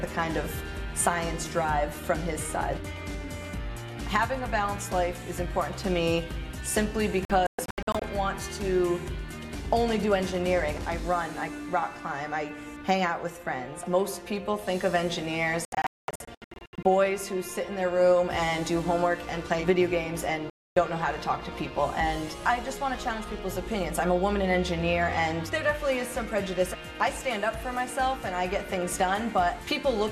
the kind of science drive from his side. Having a balanced life is important to me simply because I don't want to only do engineering. I run, I rock climb, I hang out with friends. Most people think of engineers as boys who sit in their room and do homework and play video games and don't know how to talk to people. And I just want to challenge people's opinions. I'm a woman and engineer and there definitely is some prejudice. I stand up for myself and I get things done, but people look